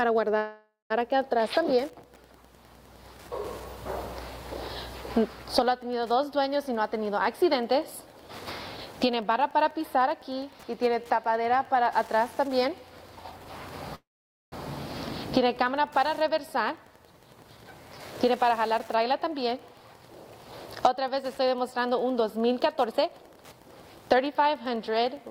para guardar aquí atrás también. Solo ha tenido dos dueños y no ha tenido accidentes. Tiene barra para pisar aquí y tiene tapadera para atrás también. Tiene cámara para reversar. Tiene para jalar traila también. Otra vez estoy demostrando un 2014 3500